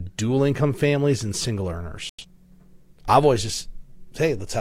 of dual income families and single earners. I've always just, hey, let's have